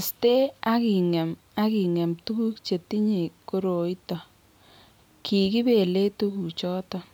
Iste ak ing'em ak ing'em tuguuk che tinyei koroito, ki kibeelei tuguuk chotok.